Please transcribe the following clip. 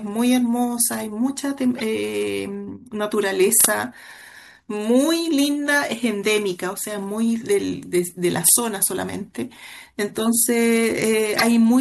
muy hermosas, hay mucha tem- eh, naturaleza muy linda, es endémica, o sea, muy del- de, de la zona solamente. Entonces, eh, hay muy